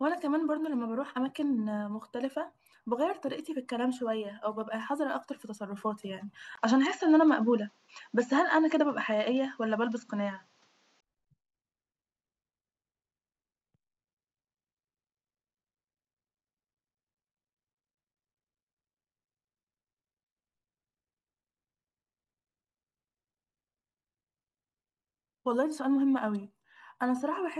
وأنا كمان برضو لما بروح أماكن مختلفة بغير طريقتي في الكلام شوية أو ببقى حذرة أكتر في تصرفاتي يعني عشان أحس إن أنا مقبولة بس هل أنا كده ببقى حقيقية ولا بلبس قناع؟ والله ده سؤال مهم قوي انا صراحه